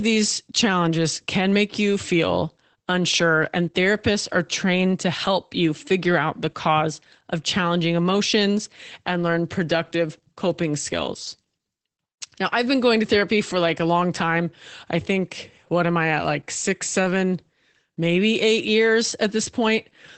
these challenges can make you feel unsure, and therapists are trained to help you figure out the cause of challenging emotions and learn productive coping skills. Now, I've been going to therapy for like a long time. I think, what am I at, like six, seven maybe eight years at this point,